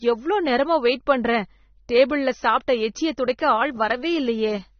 எவ்ளோ நேரமா வெயிட் பண்றேன், டேபிள்ல சாப்பிட்ட எச்சிய துடைக்க ஆள் வரவே இல்லயே.